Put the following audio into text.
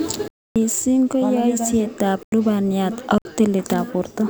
Missing konyoisetab lubaniat ko tiletab borto